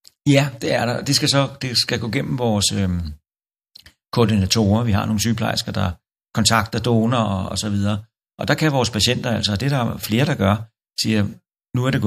Ja, det er der. Det skal så det skal gå gennem vores øh, koordinatorer. Vi har nogle sygeplejersker, der kontakter donorer og, og så videre. Og der kan vores patienter, altså det der er flere, der gør, siger, nu er det